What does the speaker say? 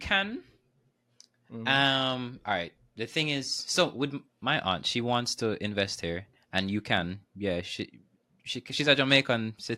can. Mm-hmm. Um. All right. The thing is, so with my aunt, she wants to invest here, and you can. Yeah. She. She, she's a Jamaican